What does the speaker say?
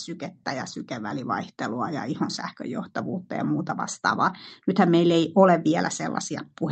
sykettä ja sykevälivaihtelua ja ihon sähköjohtavuutta ja muuta vastaavaa. Nythän meillä ei ole vielä sellaisia